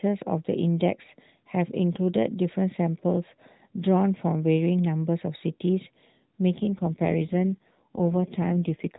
of the index have included different samples drawn from varying numbers of cities making comparison over time difficult